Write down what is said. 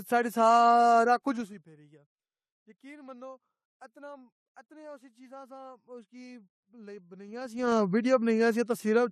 ساڈی سارا کچھ اُسنے پھیری گیا۔ یقین منو اتنا اتنی اسی چیزاں اساں اُسکی بنائیاں سیاں ویڈیو بنائیاں سیاں تصویراں